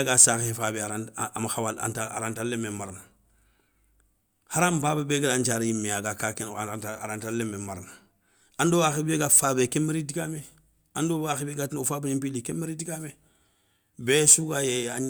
sakhé fabé a ranta ama khawa a ranta lémé marana. Hara npaba bé gada nthiara yimé a ga kaké nokho, a ranta aranta lémé marana, ando akhi bé ga fabé kéma ri digamé, ando akhi bé ga tini wo fabani npili kéma ri digamé. Bé sou ga yéyi